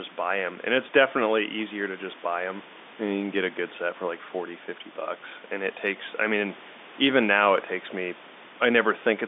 just buy them, and it's definitely easier to just buy them. And you can get a good set for like 40, 50 bucks, and it takes. I mean, even now it takes me. I never think it's